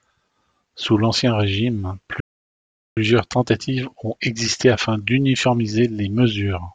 Sous l'Ancien Régime, plusieurs tentatives ont existé afin d'uniformiser les mesures.